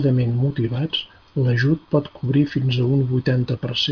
degudament motivats, l'ajut pot cobrir fins a un vuitanta per cent